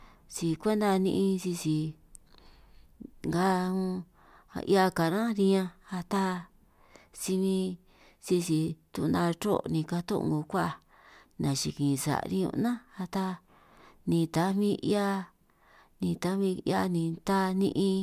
si kwenta ni'in sisi nga unn 'hiaj karán riñanj ataj si bin sisi tu'na ro' ni kato' 'ngo kuhuaj, ni nachikin sa' riñun nnánj ni ta bin sisi tuna ro' ni kató' 'ngo ku'huaj nachikin sa' riñun nnánj ata, ni ta bin 'hia ni ta bin ni ta ni'in